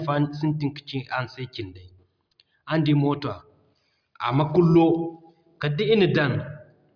sintin kaci araŋ se cindey. Araŋ di Moota a Makullo, kal day ina dan